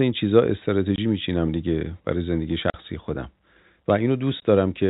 این چیزا استراتژی میچینم دیگه برای زندگی شخصی خودم و اینو دوست دارم که